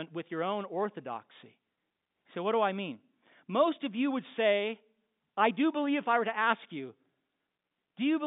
with your own orthodoxy. So, what do I mean? Most of you would say, I do believe if I were to ask you, do you